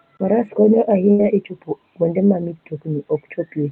Faras konyo ahinya e chopo kuonde ma mtokni ok chopie.